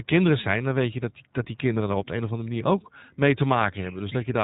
er kinderen zijn, dan weet je dat die, dat die kinderen daar op de een of andere manier ook mee te maken hebben. Dus dat je daar